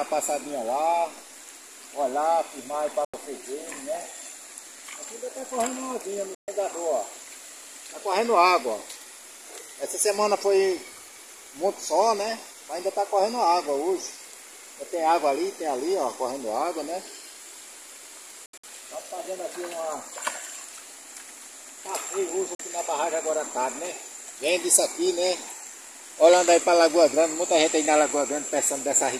uma passadinha lá, olhar, filmar aí pra vocês verem, né? Aqui ainda tá correndo uma vinha no tangador, ó. Tá correndo água, ó. Essa semana foi muito sol, né? Mas ainda tá correndo água hoje. Tem água ali, tem ali, ó, correndo água, né? Estamos tá fazendo aqui uma... Tá frio hoje aqui na barragem agora tarde, né? Vem disso aqui, né? olhando aí para Lagoa Grande, muita gente aí na Lagoa Grande pensando dessa